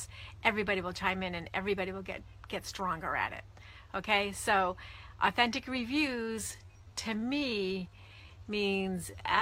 everybody will chime in and everybody will get get stronger at it. Okay? So authentic reviews to me means